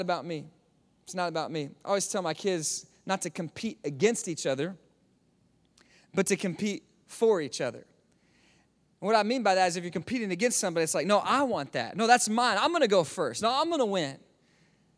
about me. It's not about me. I always tell my kids not to compete against each other, but to compete for each other. What I mean by that is if you're competing against somebody, it's like, no, I want that. No, that's mine. I'm going to go first. No, I'm going to win.